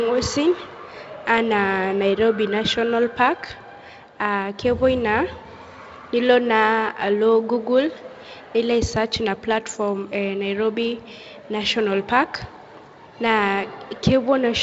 ong'uesin anaa Nairobi national park uh kepuoi naa nilo naa alo google nilo ae search ina platform e nairobi national park naa kepuo naa